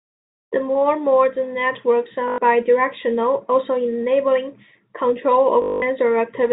The more modern networks are bi-directional, also enabling "control" of sensor